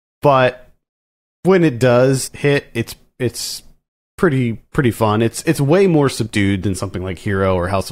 but when it does hit, it's it's pretty pretty fun. It's it's way more subdued than something like Hero or House